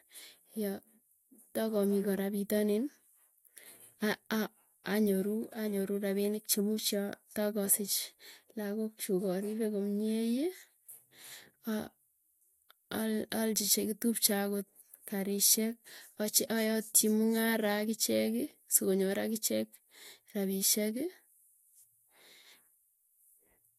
Takamii kora pitonin ah ah anyoru anyoru rapinik chemuuch aah taakasich, lagook chuuk aripe komie yii. Aa alchi chekitupche akot karisyek achi ayatchi mung'ara akicheki sikonyor akichek rapisyeki.